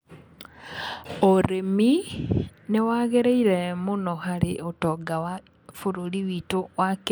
Ũrĩmi nĩ waagĩrĩire mũno harĩ ũtonga wa bũrũri witũ wa